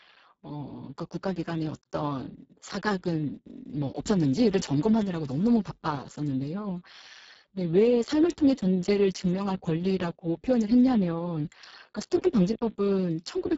어, 그 국가기관의 어떤 사각은 뭐 없었는지를 점검하느라고 너무너무 바빴었는데요. 근데 왜 삶을 통해 존재를 증명할 권리라고 표현을 했냐면, 그러니까 스토킹 방지법은